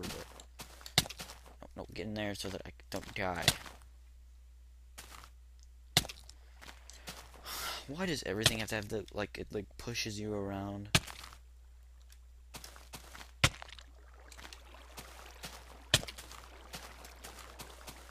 a bit. No, no, get in there so that I don't die. Why does everything have to have the like it like pushes you around?